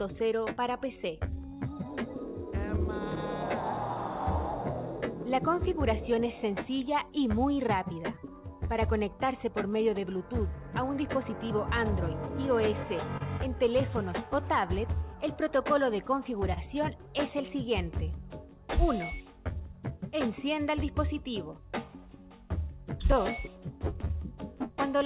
para PC. La configuración es sencilla y muy rápida. Para conectarse por medio de Bluetooth a un dispositivo Android, iOS, en teléfonos o tablet, el protocolo de configuración es el siguiente. 1. Encienda el dispositivo. 2. Cuando